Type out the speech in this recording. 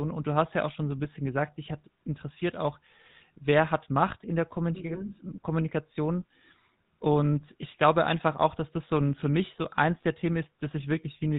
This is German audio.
Und du hast ja auch schon so ein bisschen gesagt, dich hat interessiert auch, wer hat Macht in der Kommunika mhm. Kommunikation. Und ich glaube einfach auch, dass das so ein, für mich so eins der Themen ist, dass sich wirklich wie eine